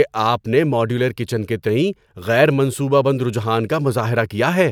آپ نے modular kitchen کے تئیں غیر منصوبہ بند رجحان کا مظاہرہ کیا ہے۔